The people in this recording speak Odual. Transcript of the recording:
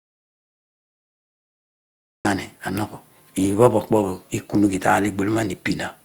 oyani anogho ibhabho pokpobho ikunugbi taar olo igbotoroah ipina